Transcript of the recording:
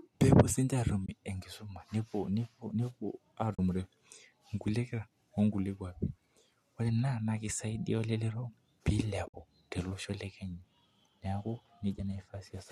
peepuo sii ninche atum enkisuma, nepuo aatumore kulie kera ok nkulie kuapi ore Ina naa kisaidia, iltunganak pee ilepu tele Osho le kenya. neeku nejia ifaa isiasani